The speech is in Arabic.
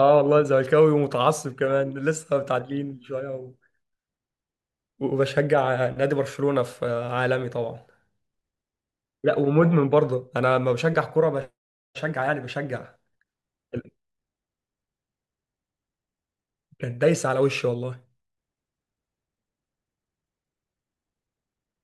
اه والله زملكاوي ومتعصب كمان لسه متعادلين من شويه و- وبشجع نادي برشلونه في عالمي طبعا لا ومدمن برضه انا لما بشجع كوره بشجع يعني بشجع كانت دايسه على وشي والله